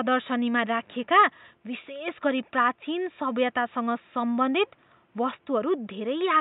प्रदर्शनीमा राखिएका, विशेषगरी प्राचिन सभ्यतासँग सम्बन्धित, वस्तुहरू धेरै